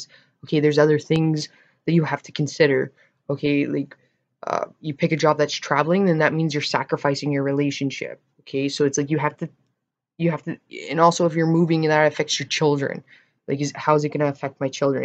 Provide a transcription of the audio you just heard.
Okay, there's other things that you have to consider. Okay, like uh, you pick a job that's traveling, then that means you're sacrificing your relationship. Okay, so it's like you have to you have to and also if you're moving that affects your children like is, how is it going to affect my children